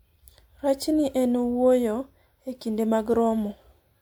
rach ni en wuoyo e kinde mag romo